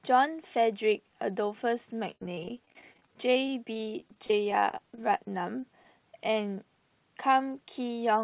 John Frederick Adolphus McNair J B Jeyaretnam and Kam Kee Yong